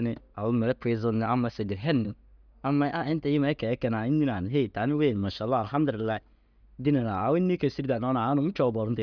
ni au mire kui zun ni amma sêle hen ni ammai « A inta yim ai kee ai keenaa înni haanimmi ».« Hêe tani wêen mašallau alhamdûrllai dînaa raa au înnii kee sîri dannoo na au num coo boru